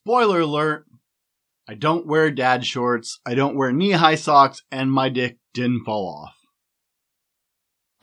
Spoiler alert I don't wear dad shorts, I don't wear knee high socks, and my dick didn't fall off.